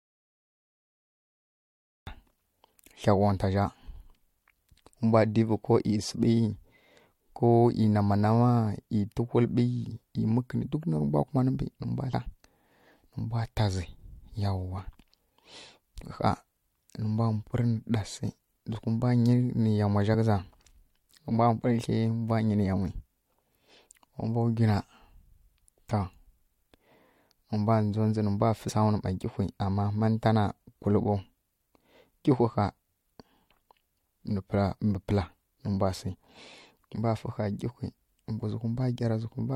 klaghwaunta zja nǝmba divǝ ko ei siɓi ko ei nama nama ei tǝhwulɓi ei mǝkǝni dik na rǝ mbwa kumani mbi nǝmbwa tla nǝ mbwa ta zi yawwa ɦaa nǝ mbwa purǝ nǝ ɗassi dzuhǝ mbwa nyi nǝ yamwa zja ghǝza nǝmbwa purǝ kli nǝmbwa nyi nǝ yami ma mbwa wgi na to nǝmbwa ndzodzi nǝ mbwa fǝ sawun ˈma gyǝhwi ama ma nǝnta na kullǝ ɓau gyǝhwǝ ɦaa mbǝ pǝla nǝmbwa si nǝ mbwa fi gyǝhwi dzuhwǝ mbwa gyara dzuhwǝ mbwa